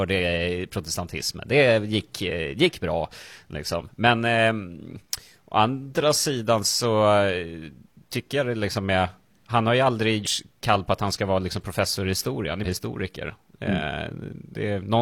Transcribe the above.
eh, protestantismen. Det gick, eh, gick bra liksom. Men eh, å andra sidan så eh, tycker jag det liksom är han har ju aldrig kall på att han ska vara liksom professor i historia, han populärhistoriker. Mm. Eh, det